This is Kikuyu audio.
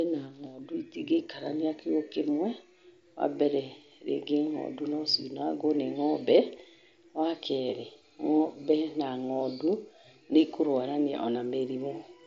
na ng'ondu itingĩikarania kiugũ kĩmwe, wa mbere rĩngĩ ng'ondu no ciunangwo nĩ ngombe, wa kerĩ ng'ombe na ng'ondu nĩ ikũrwarania o na mĩrimũ.